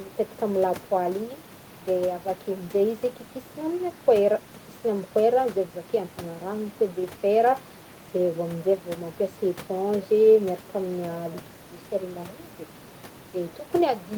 nipetaky amy lapoaly igny de avy ake amize izy kikisagny amina koera kikisagny amy koera zay vô avy ake ampanarahagny paille de fer zay vo amze vô mampiasa eponge miarak'amina liquide vaisselle hely de tokony hady